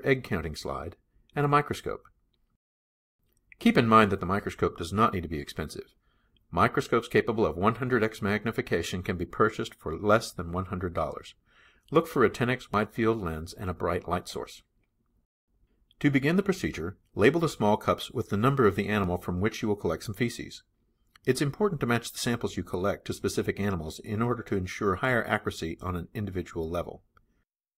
egg counting slide, and a microscope. Keep in mind that the microscope does not need to be expensive. Microscopes capable of 100x magnification can be purchased for less than $100. Look for a 10x wide field lens and a bright light source. To begin the procedure, label the small cups with the number of the animal from which you will collect some feces. It's important to match the samples you collect to specific animals in order to ensure higher accuracy on an individual level.